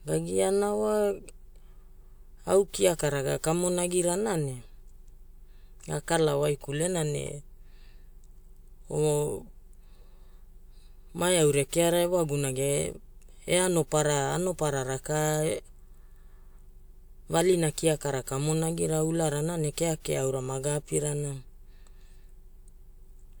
gagiaana wa au kiakara gakamonagirana ne gakala waikulena ne o maeau rekeara ewaguna ge eanopara anopara raka valina kiakara kamonagira ularana ne keakea aura maga apirana